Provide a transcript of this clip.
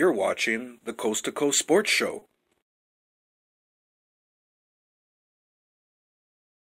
You're watching the Coast to Coast Sports Show.